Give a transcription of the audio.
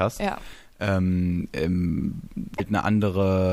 hast? Ja. Ähm, ähm, halt eine andere,